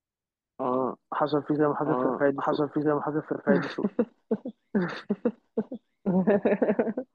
اه حصل فيه زي ما حصل في رفاعي دسوقي